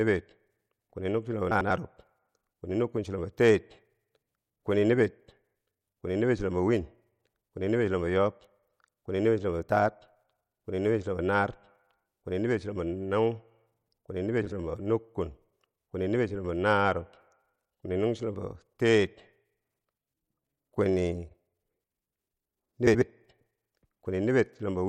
niber, kwini nukkun chulombo naar, kwini nukkun chulombo teer, kwini niber, kwini niber chulombo win. kwini niber chulombo yob, kwini niber chulombo taar, kwini niber chulombo naar, kwini niber chulombo n- nung, kwini niber chulombo nukkun, kwini niber chulombo narub naar, kwini nung chulombo teer, kwini niber, kwini niber chulombo